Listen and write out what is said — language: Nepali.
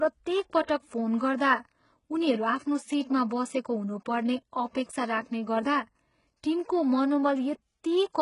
प्रत्येक पटक फोन गर्दा उनीहरू आफ्नो सिटमा बसेको हुनुपर्ने अपेक्षा राख्ने गर्दा टिमको मनोबल यति